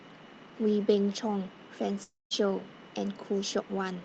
Wee Beng Chong Francis Seow and Khoo Seok Wan